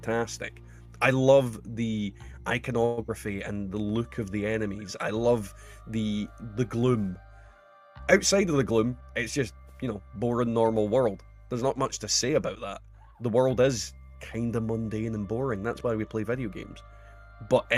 tastic. I love the iconography and the look of the enemies. I love the the gloom. Outside of the gloom, it's just, you know, boring normal world. There's not much to say about that. The world is kind of mundane and boring. That's why we play video games. But